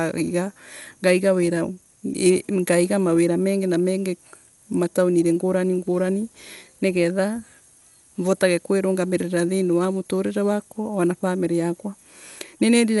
ngaiga mawira mengi na mengi matauri ngurani ngurani nigetha mvotage kwirungamirira thiini wa muturire wakwa ana family yakwa. Niniriragiria